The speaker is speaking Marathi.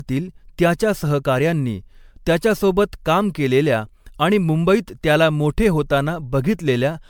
त्याच्या सहकाऱ्यांनी, त्याच्यासोबत काम केलेल्या आणि मुंबईत त्याला मोठे होताना बघितलेल्या